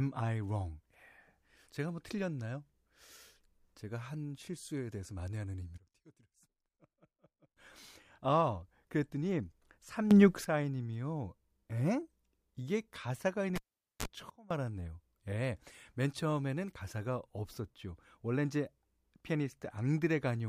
I Wrong? 예. 제가 뭐 틀렸나요? 제가 한 실수에 대해서 만회하는 의미로 띄워드렸습니다. 어, 그랬더니 3642님이요. 에? 이게 가사가 있는 처음 알았네요. 예. 맨 처음에는 가사가 없었죠. 원래 이제 피아니스트 앙드레